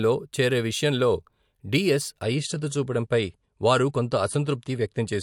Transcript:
చేరే విషయంలో, డిఎస్ అయిష్టత చూపడంపై, వారు కొంత అసంతృప్తి వ్యక్తం